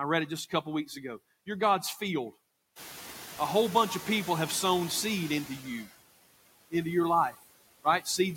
read it just a couple weeks ago. You're God's field. A whole bunch of people have sown seed into you, into your life, right? Seeds